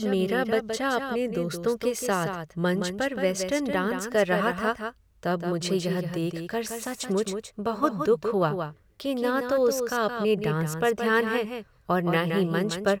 जब मेरा बच्चा अपने दोस्तों के साथ मंच पर वेस्टर्न डांस कर रहा था तब मुझे यह देख कर सचमुच बहुत दुख हुआ कि न तो उसका अपने डांस पर ध्यान है और न ही मंच